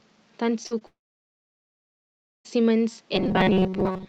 Tan Soo Simmons and Bani Buang